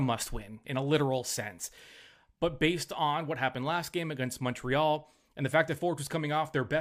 must win in a literal sense. But based on what happened last game against Montreal, and the fact that Forge was coming off their best